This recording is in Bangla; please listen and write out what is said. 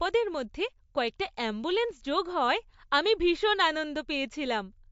সম্পদের মধ্যে কয়েকটা অ্যাম্বুলেন্স যোগ হওয়ায় আমি ভীষণ আনন্দ পেয়েছিলাম।